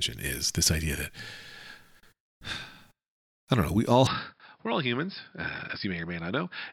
mention is this idea that I don't know. We all we're all humans, uh, as you may or may not know,